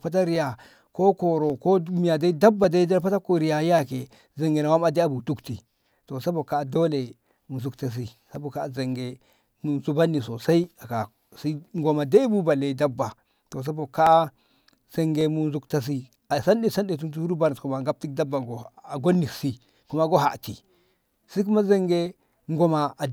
fata riya ko koro ko duk miya dai dabba dai fata kori yayi ya ke zonge na wa a da'a bu dukti to sabo ka'a dole mu zukti si sabo ka'a zonge mu zubanni sosai akasi ngo ma dai bu balle dabba to sabo ka'a zonge mu zukta si a sanɗi- sanɗi tuturu bananko gabtu dabban ko a gonni ksi kuma go hati si kuma zonge ngo ma a